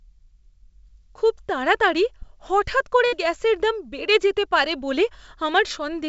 খুব তাড়াতাড়ি হঠাৎ করে গ্যাসের দাম বেড়ে যেতে পারে বলে আমার সন্দেহ।